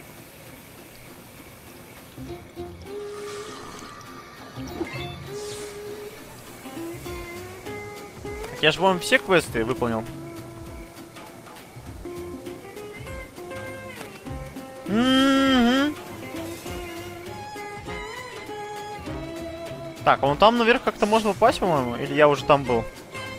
я же вам все квесты выполнил. Ммм. Так, а он там наверх как-то можно упасть, по-моему? Или я уже там был?